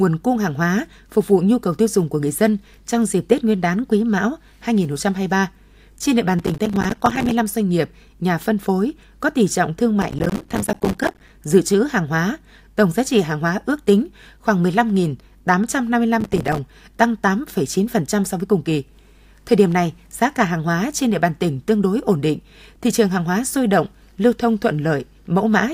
nguồn cung hàng hóa phục vụ nhu cầu tiêu dùng của người dân trong dịp Tết Nguyên đán Quý Mão 2023, trên địa bàn tỉnh Thanh Hóa có 25 doanh nghiệp, nhà phân phối có tỷ trọng thương mại lớn tham gia cung cấp, dự trữ hàng hóa. Tổng giá trị hàng hóa ước tính khoảng 15.000 855 tỷ đồng, tăng 8,9% so với cùng kỳ. Thời điểm này, giá cả hàng hóa trên địa bàn tỉnh tương đối ổn định, thị trường hàng hóa sôi động, lưu thông thuận lợi, mẫu mã